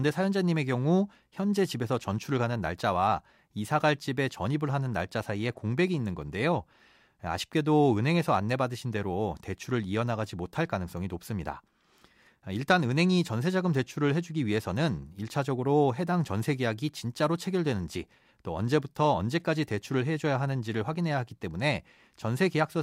사연자님의 경우 현재 집에서 전출을 가는 날짜와 이사갈 집에 전입을 하는 날짜 사이에 공백이 있는 건데요. 예, 아쉽게도 은행에서 안내받으신 대로 대출을 이어나가지 못할 가능성이 높습니다. 아, 일단 은행이 전세자금 대출을 해주기 위해서는 1차적으로 해당 전세 계약이 진짜로 체결되는지 또 언제부터 언제까지 대출을 해줘야 하는지를 확인해야 하기 때문에 전세